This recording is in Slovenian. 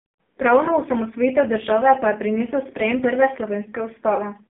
Pravno osamosvojitev države pa je prinesel sprejem prve slovenske ustave.